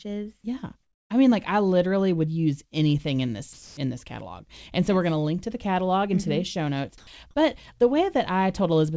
lunches. Yeah. I mean, like I literally would use anything in this in this catalog. And so we're going to link to the catalog in mm-hmm. today's show notes. But the way that I told Elizabeth